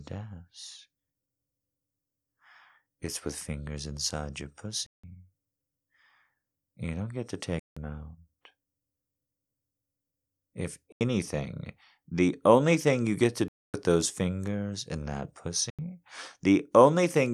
desk. It's with fingers inside your pussy. You don't get to take 'em out. If anything, the only thing you get to with those fingers in that pussy, the only thing